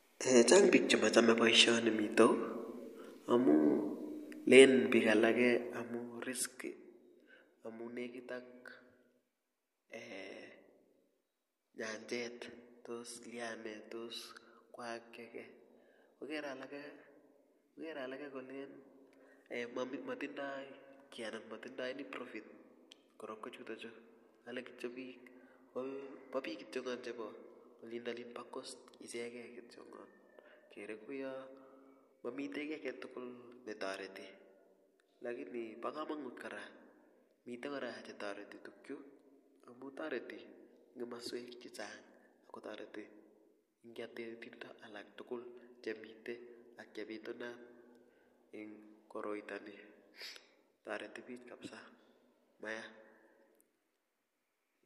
[eeeh] chang bik chemachome boisioni mitei yu amu len bik alake amu risky amu nekit ak [eeeh] nyanjet tos lia ne tos kwaak kiy ake kokere alake kole matindoi kiy anan matindoi profit korokwechutochu alen kityo kii kobo bik kityo chebo olindolin bo coast ichekei kityongon kere kouiyo mamite kiy aketugul netoreti lakini bo komonut kora mitei kora chetoreti tukyu amu toreti eng kimaswek chechang ago toreti engiatet alaktugul chemite ak chebitunat eng koroitoni toreti biik kapsa mayaa.